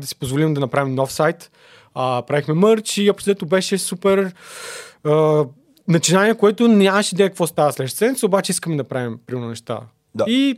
да си позволим да направим нов сайт. А, правихме мърч и общо беше супер а, начинание, което нямаше идея какво става след седмица, обаче искаме да правим примерно неща. Да. И